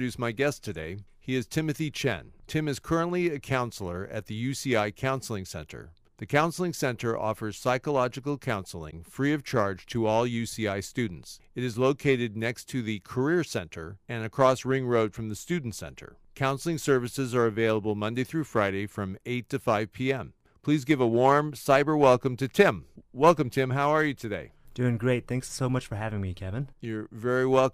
my guest today. He is Timothy Chen. Tim is currently a counselor at the UCI Counseling Center. The Counseling Center offers psychological counseling free of charge to all UCI students. It is located next to the Career Center and across Ring Road from the Student Center. Counseling services are available Monday through Friday from 8 to 5 p.m. Please give a warm cyber welcome to Tim. Welcome, Tim. How are you today? Doing great. Thanks so much for having me, Kevin. You're very welcome.